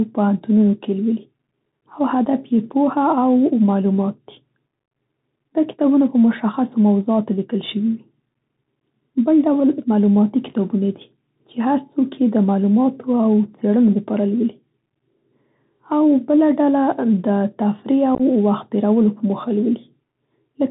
پوهنتونونو کې لولي او هدف یې پوهه او معلومات دي. دا کتابونه په مشخصو موضوعات لیکل شوي وي. بل ډول معلوماتي کتابونه دي چې هر څوک یې د معلوماتو او څېړنو دپاره لولي او بله ډله د تفرېح او وخت تېرولو په موخه لولي